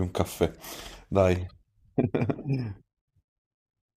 un caffè. Dai.